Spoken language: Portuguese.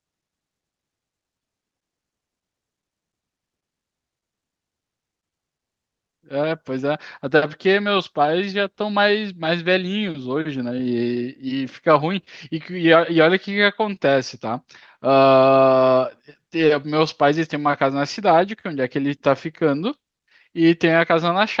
É, pois é. Até porque meus pais já estão mais, mais velhinhos hoje, né? E, e fica ruim. E, que- e, o- e olha o que que acontece, tá? Ah, te- meus pais eles têm uma casa na cidade, que é onde é que ele tá ficando, e tem a casa na